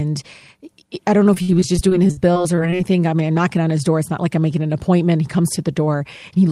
and I don't know if he was just doing his bills or anything. I mean, I'm knocking on his door. It's not like I'm making an appointment. He comes to the door and he